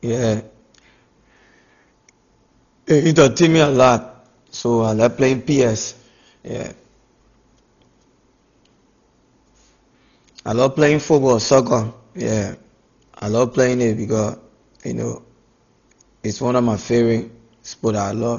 yeah it entertain me a lot so I like playing ps yeah I love playing football soccer yeah I love playing it because you know is one of my favorite sport la I love